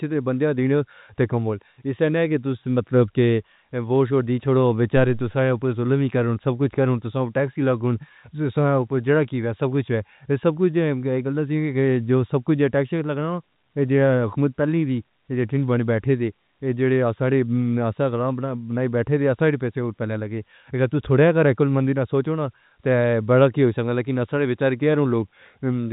طرح بندہ دنوں تک مول ایسا نہیں کہ ووٹ چھوڑ دی، چھوڑو بچارے تو سائے ہم پر ظلم بھی کرن سب کچھ کر ہو تو ٹیکس لگن سا اوپر بھی سب کچھ سب کچھ گلا تھا، جو سب کچھ ٹیکس لگانا حکومت پہلے بھی نے بنے بیٹھے تھے جو اس آرے آسار بنائے بیٹھے تھے اس آرے پہلے لگے تھوڑا گرے کل مندی نہ سوچنا تھا بڑا کیا ہو سکتا ہے لیکن سارے بچار کیا رو لوگ